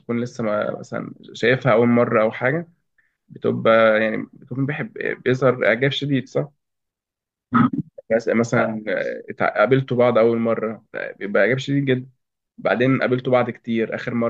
بتكون لسه ما مثلا شايفها اول مره او حاجه بتبقى يعني بتكون بيحب بيظهر اعجاب شديد صح بس- مثلا آه، اتع- قابلتوا بعض اول مره بيبقى اعجاب شديد جدا بعدين قابلتوا بعض كتير اخر مره